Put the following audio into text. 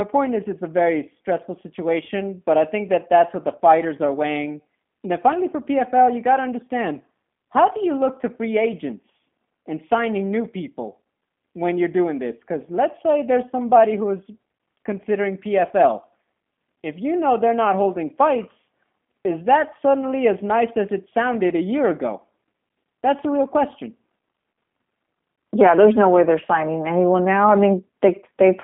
point is, it's a very stressful situation, but I think that that's what the fighters are weighing. And then finally, for PFL, you got to understand how do you look to free agents and signing new people when you're doing this? Because let's say there's somebody who's considering PFL. If you know they're not holding fights, is that suddenly as nice as it sounded a year ago? That's a real question. Yeah, there's no way they're signing anyone now. I mean, they they